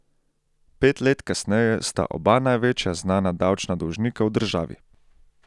Pet let kasneje sta oba največja znana davčna dolžnika v državi.